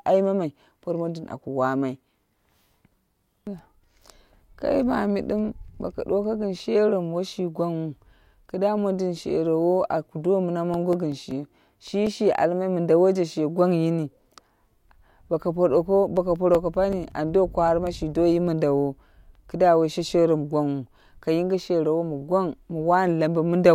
aimamai por mondin aku wamai. Kai mami dim boko duwoko gim shero mi woshi gwangwu. Kida mondin sherowo a ku do mina mongo gin shi. Shi shi almai min dawo she gwang yini, boko poroko ko poro pani an do kwarima shi do yi mindawo. Kida woi sheshero mi woi ghwangwu. Ka yinghe sherowo mi gwang mi wan lambe mindawo